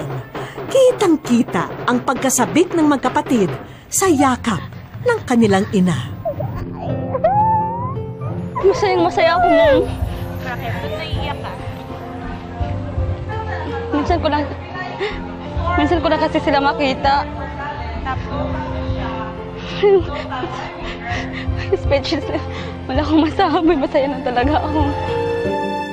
Kitang-kita ang pagkasabik ng magkapatid sa yakap ng kanilang ina. Masayang masaya ako, Mom. Bakit? Ba't naiiyak Minsan ko lang... Minsan ko lang kasi sila makita. Tapos? Speechless Wala akong masabi. Masaya na talaga ako.